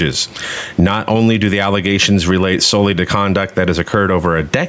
Not only do the allegations relate solely to conduct that has occurred over a decade